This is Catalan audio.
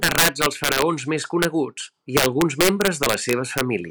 enterrats els faraons més coneguts i alguns membres de les seves famílies.